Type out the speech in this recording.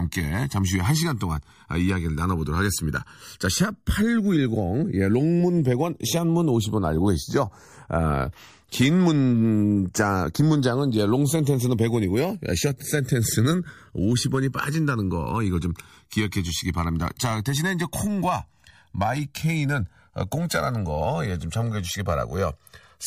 함께 잠시 후에 1시간 동안 아, 이야기를 나눠보도록 하겠습니다. 자, 샵 8910, 예, 롱문 100원, 샷문 50원 알고 계시죠? 아, 긴 문장, 긴 문장은 이제 롱 센텐스는 100원이고요. 숏 센텐스는 50원이 빠진다는 거, 이걸좀 기억해 주시기 바랍니다. 자, 대신에 이제 콩과 마이케이는 어, 공짜라는 거, 예, 좀 참고해 주시기 바라고요.